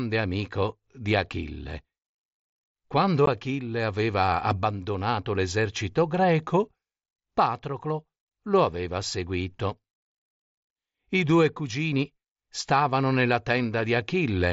amico di Achille. Quando Achille aveva abbandonato l'esercito greco, Patroclo lo aveva seguito. I due cugini stavano nella tenda di Achille,